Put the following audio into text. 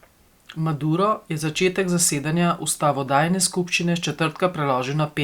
Maduro je začetek zasedanja ustavodajne skupščine s četrtka preložil na